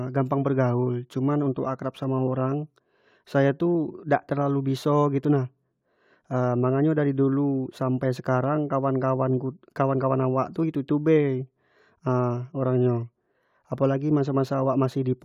gampang bergaul, cuman untuk akrab samo orang sayo tu dak terlalu biso gitu nah mako nyo dari dulu sampai sekarang kawan- kawan ku kawan- kawan awak tu- itu- tu be ha orang nyo, apo lagi masa- masa awak masih di